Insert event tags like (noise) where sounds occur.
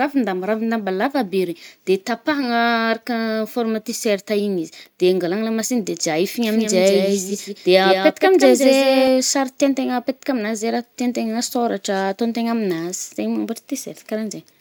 ravin-damba, ravin-damba lava be regny. De tapahagna (hesitation) araka ny forma ti-serta igny izy. De gnàlagna lamasigny de jaefigny aminje izy i. De (hesitation) apetka aminje zay sary tiàntegna apetka aminazy, zay raha tiàntegna asôratra ah, atôntegna aminazy. zaigny mambôtra ti-serta, karanje.